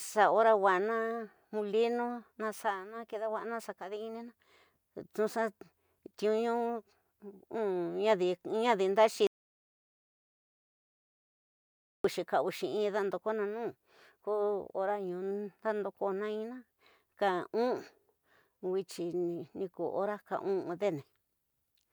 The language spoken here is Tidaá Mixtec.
nixaa ora wana mulinu naxana nakadawawane xakadinu na, yuu tiü ñu nadi ndaxidinu uxi ka uxi ñi da ndokona ñko ora ñu xa ndokona inina ka u'ü, wity ni kuora, ka u'ü dene.